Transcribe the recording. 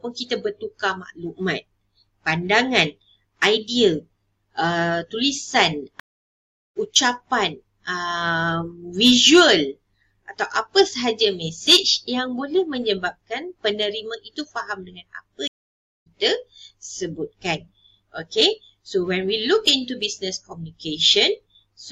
kita bertukar maklumat, pandangan, idea, uh, tulisan, ucapan, um, visual, visual atau apa sahaja message yang boleh menyebabkan penerima itu faham dengan apa kita sebutkan. Okay, so when we look into business communication, so